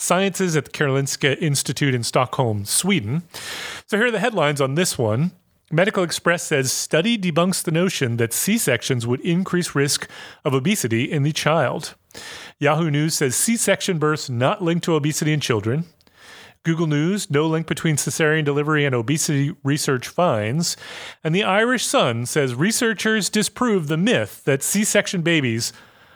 Sciences at the Karolinska Institute in Stockholm, Sweden. So here are the headlines on this one. Medical Xpress says study debunks the notion that C sections would increase risk of obesity in the child. Yahoo News says C section births not linked to obesity in children. Google News, no link between cesarean delivery and obesity research finds. And the Irish Sun says researchers disprove the myth that C section babies